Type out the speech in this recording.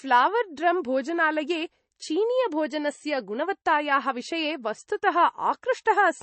flower Drum भोजनालये चीनीयभोजनस्य गुणवत्तायाः विषये वस्तुतः आकृष्टः